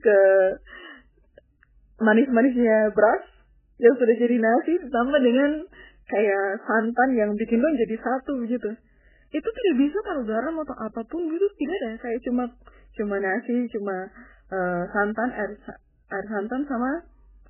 ke manis manisnya beras yang sudah jadi nasi di tambah dengan kaya santan yang bikin dong jadi satu begitu itu tra bisa taro garam ato apapun begitu tidak ada kaya cuma nasi cuma santan air santan sama